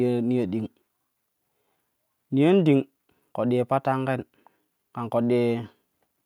diya niya ding, niya ding ƙoɗɗi ye pattan ken, kan ƙoɗɗi ye